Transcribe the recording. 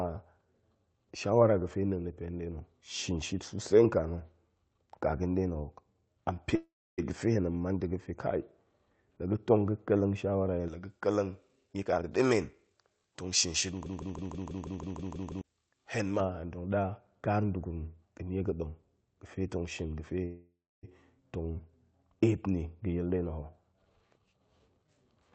kuma shawara ga̱fe neen na̱ pen nɗe na̱ ho, shin shit susai nka na̱, ka ga̱n nɗe na̱ ho, an pe ga̱ fe hen man to ga̱fe kai la ga̱ tong ga̱ keleng shawara i la ga̱ keleng nie ƙaar ga̱ ɗemen, tong shin shit nga̱, hen ma, hen tong ɗa ƙaar nda̱gurum ga̱ nie ga̱ ɗong ga̱fe tong shin ga̱fe tong eep ni ga̱yil nɗe na̱ ho